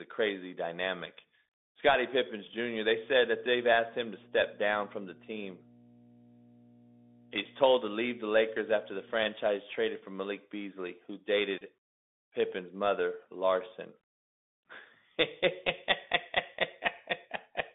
a crazy dynamic. Scottie Pippens Jr., they said that they've asked him to step down from the team. He's told to leave the Lakers after the franchise traded for Malik Beasley, who dated Pippen's mother, Larsa.